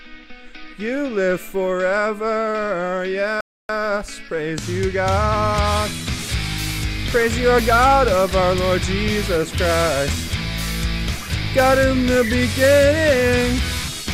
You live forever, yes, praise you, God praise you, O God of our Lord Jesus Christ. God in the beginning,